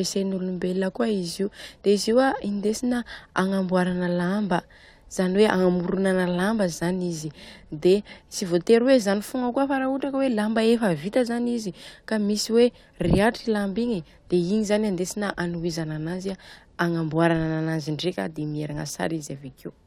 ampiasain'olombelona kôa izy io. Izy io a indesina agnamboarana lamba. Zany hoe amoronana lamba zany izy. Dia tsy vôtery hoe zany fogna kôa fa raha ohatra ka hoe lamba efa vita zany izy ka misy hoe riatra i lamba igny dia igny zany andesina anohizana ananjy an agnamboarana ananjy ndreka a dia mierigna tsara izy avekeo.